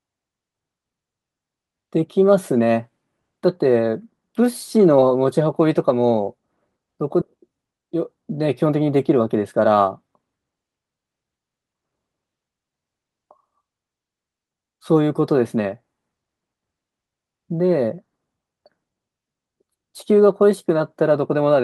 できますね。だって、物資の持ち運びとかも、どこよ、ね、基本的にできるわけですから、そういうことですね。で、地球が恋しくなったらどこでもドア